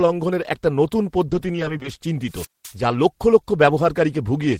লঙ্ঘনের একটা নতুন পদ্ধতি নিয়ে আমি বেশ চিন্তিত, যা লক্ষ লক্ষ ব্যবহারকারীকে ভুগিয়েছে।